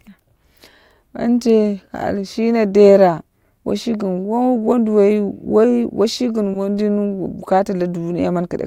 banje ka al shi na dera woshi gin wonduwoi, woshi gin mondin bukata la duniya mani